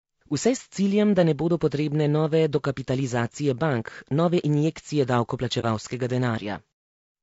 Vse s ciljem, da ne bodo potrebne nove dokapitalizacije bank, nove injekcije davkoplačevalskega denarja.